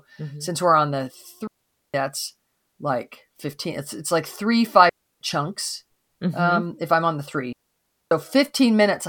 mm-hmm. since we're on the that's like 15 it's, it's like three five chunks mm-hmm. um, if i'm on the three so 15 minutes